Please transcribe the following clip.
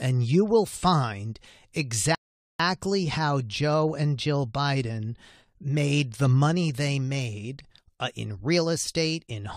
and you will find exactly how Joe and Jill Biden made the money they made uh, in real estate, in